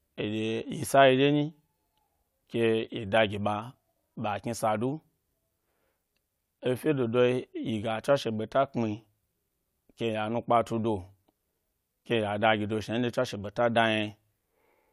eɗyei yi sayi dye nyi ke yi da gi ba, ɓa knisa du. Efye dodo yi, yi ga twashe ɓeta kpmi key a nukpa tu do koya da gido, shna nɗɓye tswashe ɓeta da yna.